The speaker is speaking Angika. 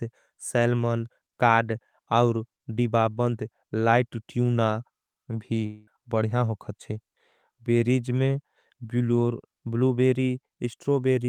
Salmon cod. और डिबा बंद लाइट ट्यूना भी बढ़िया होगा छे बेरीज में। Blueberry strawberry